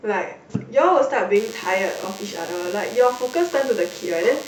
like you all will start being tired of each other like your focus turn to the kid right then